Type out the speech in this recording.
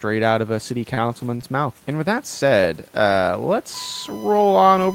straight out of a city councilman's mouth. And with that said, uh, let's roll on over